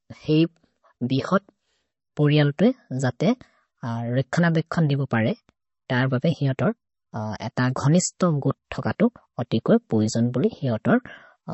हे बेहोत् पोरिअल् तो जते रेख न बेख निबुपरे, तर् बपे हिअतर् अत घनिस्त गोथ कतो अतिको पोइजोन् बोलि हिअतर्